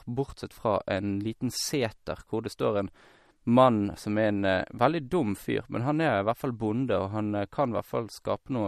bortsett fra en liten sæter hvor det står en mann som er en veldig dum fyr, men han er hvert fall bonde, og han kan hvert fall skape noe